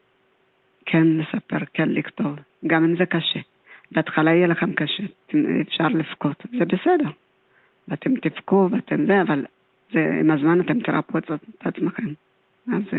כן לספר, כן לכתוב, גם אם זה קשה. בהתחלה יהיה לכם קשה, אפשר לבכות, זה בסדר. ואתם תבכו ואתם זה, אבל זה, עם הזמן אתם תרפו את, עצמכם. אז